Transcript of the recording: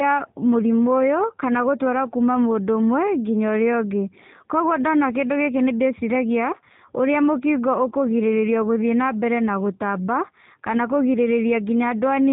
mũrimũ ũyũ kana gũtwara kuuma mũndũ ũmwe nginya ũrĩa ũngĩ. Kũguo ndona kĩndũ gĩkĩ nĩ ndĩciragia, ũrĩa mũkingo ũkũgirĩrĩrio na gũthiĩ na mbere na gũtamba, kana kũgirĩrĩria nginya andũ